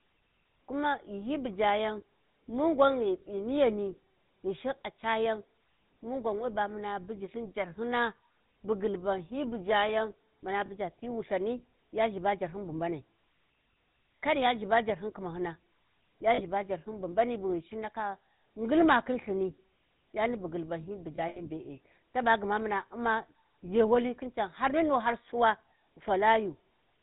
﻿Kuma ghi hyi bujayan mun gwan ghi p'i niyani, Ghinshin a cayan, mun gwan we ba mu na buji Ithin jarhyina bu ghulhuban hyi bujayan muna buja ti Wulthani ya zhiba jarhyin bu mbanai, Kar ya zhiba jarhyin Khimahyina ya zhiba jarhyin bu mbani, bu Ghinshin ndaka ghulma khin lthini. Yani bu ghulhuban hyi bujayan be'e. Taba gma muna u'ma zhewali khin can har nunu har Suwa ghi fala yu,